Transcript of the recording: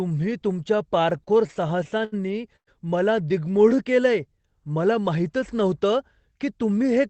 तुम्ही तुमच्या पार्कोर साहसांनी मला दिङ्मूढ केलंय, मला माहीतच नव्हतं की तुम्ही हे